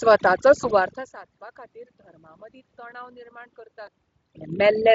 स्वताचो सुवार्थ सादपा खातीर धर्मांमदीं तणाव निर्माण करतात हे मेल्ले